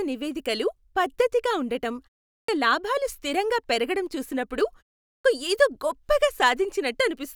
నివేదికలు పద్దతిగా ఉండటం, లాభాలు స్థిరంగా పెరగడం చూసినప్పుడు నాకు ఏదో గొప్పగా సాధించినట్టు